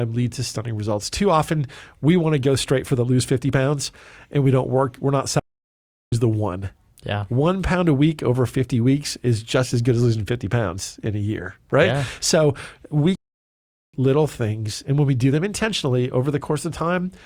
lead to stunning results. Too often, we want to go straight for the lose 50 pounds and we don't work. We're not lose the one. Yeah. One pound a week over 50 weeks is just as good as losing 50 pounds in a year, right? Yeah. So we little things. And when we do them intentionally over the course of time,